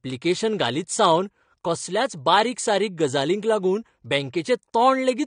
application घालीतसावन, कसल्याच बारीक सारीक गजालींक लागून बँकेचे तोंड लेगीत